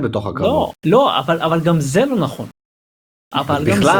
בתוך לא, הקרבות. לא, לא, אבל, אבל גם זה לא נכון. אבל בכלל,